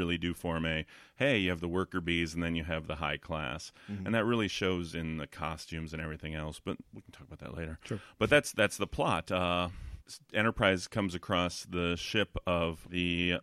really do form a hey, you have the worker bees and then you have the high class. Mm-hmm. And that really shows in the costumes and everything else, but we can talk about that later. Sure. But that's that's the plot. Uh, Enterprise comes across the ship of the